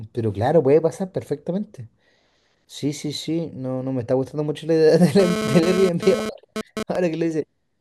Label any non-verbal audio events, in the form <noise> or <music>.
pero claro, puede pasar perfectamente. Sí, sí, sí, no, no me está gustando mucho la idea <laughs> del, del Airbnb <laughs> ahora que lo dice.